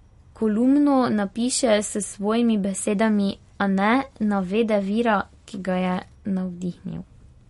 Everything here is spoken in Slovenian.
Kolumno napiše s svojimi besedami, a ne navede vira, ki ga je navdihnil.